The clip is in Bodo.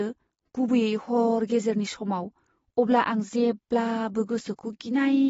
गुबैयै हर गेजेरनि समाव, अब्ला आं जेब्लाबो गोसोखौ गिनाय